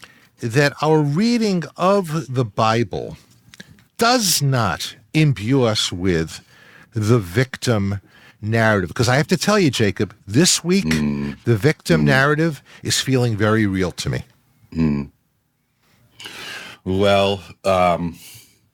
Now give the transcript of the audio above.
that our reading of the Bible does not imbue us with the victim narrative. Because I have to tell you, Jacob, this week, mm. the victim mm. narrative is feeling very real to me. Mm. Well, um,